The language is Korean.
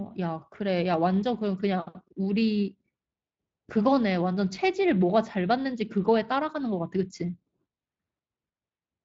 야, 그래. 야, 완전 그럼 그냥 우리 그거네. 완전 체질 뭐가 잘 받는지 그거에 따라가는 것 같아. 그치?